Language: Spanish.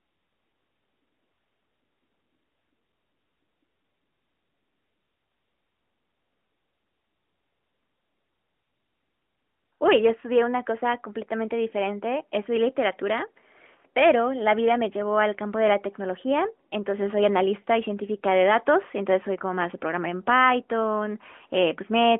Uy, yo estudié una cosa completamente diferente, estudié literatura Pero la vida me llevó al campo de la tecnología, entonces soy analista y científica de datos, entonces soy como más de programar en Python, eh, pues